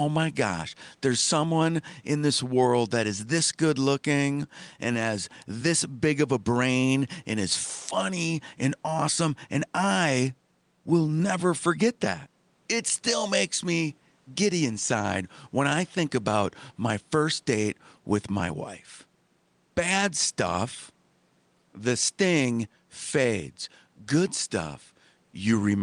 oh my gosh, there's someone in this world that is this good looking and has this big of a brain and is funny and awesome. And I will never forget that. It still makes me giddy inside when I think about my first date with my wife. Bad stuff the sting fades. Good stuff you